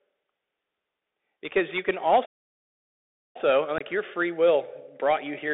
Because you can also, like, your free will brought you here